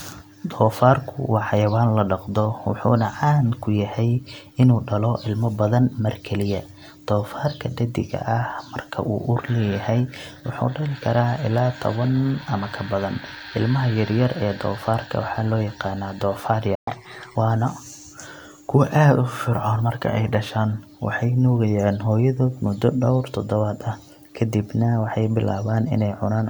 Doofaarku waa xayawaan la dhaqdo, wuxuuna caan ku yahay inuu dhalo ilma badan mar keliya. Doofaarka dhaddigga ah marka uu uur leeyahay wuxuu dhali karaa ilaa toban ama ka badan. Ilmaha yar yar ee doofaarka waxaa loo yaqaannaa doofaar yar, waana kuwo aad u firfircoon marka ay dhashaan. Waxay nuugaan hooyadood muddo dhowr toddobaad ah, kadibna waxay bilaabaan inay cunaan